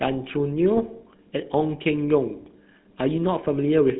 Gan Choo Neo and Ong Keng Yong are you not familiar with